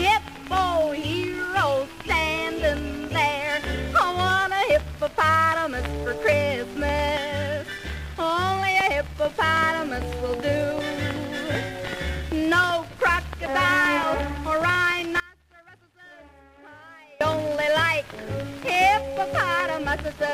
hippo. He's hippopotamus will do. No crocodiles or rhinoceroses. only like hippopotamuses,